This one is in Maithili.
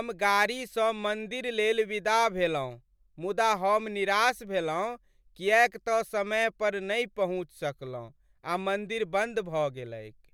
गाड़ीसँ मन्दिरलेल विदा भेलहुँ मुदा हम निराश भेलहुँ किएक त समय पर नहि पहुँचि सकलहुँ आ मन्दिर बन्द भऽ गेलैक।